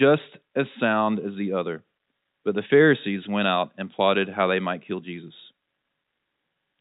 just as sound as the other. But the Pharisees went out and plotted how they might kill Jesus.